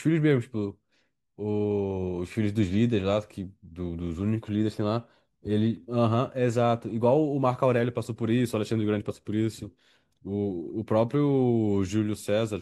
filhos mesmo. Tipo, o- os filhos dos líderes lá, que, do- dos únicos líderes que tem lá. Ele. Aham, exato. Igual o Marco Aurélio passou por isso, o Alexandre o Grande passou por isso. O, o próprio Júlio César